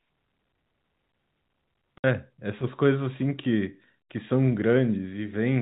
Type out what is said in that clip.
É, essas coisas assim que, que são grandes e vêm,